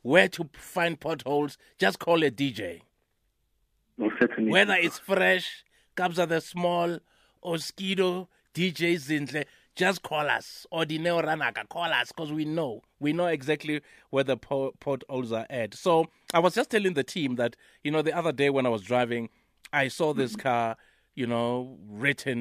where to find potholes, just call a DJ. No, certainly. Whether it's fresh, comes are small, or skido, DJs in just call us or the Dineo Ranaka, call us because we know we know exactly where the potholes are at. So I was just telling the team that you know the other day when I was driving, I saw this mm-hmm. car, you know, written